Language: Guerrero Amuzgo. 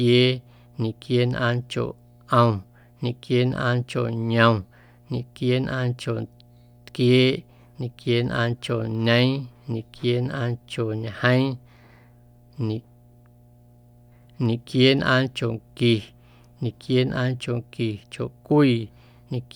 ñequieenꞌaaⁿncho ꞌom, ñequieenꞌaaⁿncho yom, ñequieenꞌaaⁿncho ntquieeꞌ, ñequieenꞌaaⁿncho ñeeⁿ, ñequieenꞌaaⁿncho ñjeeⁿ, ñe ñequieenꞌaaⁿnchonqui, ñequieenꞌaaⁿnchonquincho cwii,